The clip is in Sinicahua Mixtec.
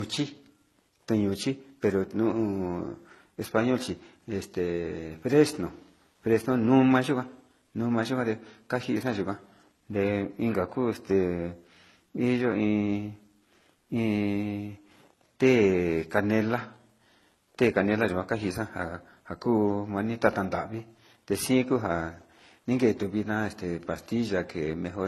chi toño chi pero nu'u kaño chi pero fresno fresn numa yinjuan numaxode kanjixa yikuan de inka kuu este iyo iin iin té canela té canela yika yuixa njan njakuu manita tandavi, texiko jan ine tuu vina este pastilla que mejorak